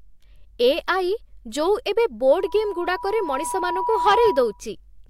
AI. ଯୋଉ ଏବେ board ଗେମ୍‌ଗୁଡ଼ାକରେ ମଣିଷମାନଙ୍କୁ ହରେଇ ଦଉଛି,